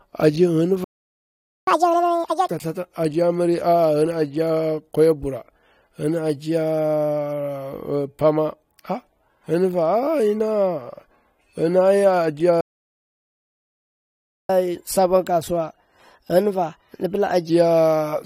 guni fa ajiya miri, a a gini ajiya kwaya bura, gini pama, ginifa aa gini ina, ai gini ajiya sabon kasuwa, gini fa ndi pila ajiya a